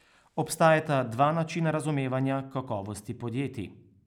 Obstajata dva načina razumevanja kakovosti podjetij.